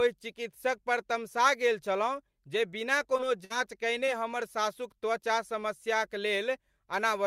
ओहि चिकित्सक पर तमसा गेल छलहुँ जे बिना कोनो जाँच कएने हमर सासुक त्वचा समस्याक लेल